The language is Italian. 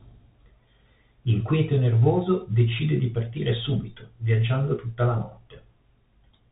Inquieto e nervoso, decide di partire subito, viaggiando tutta la notte.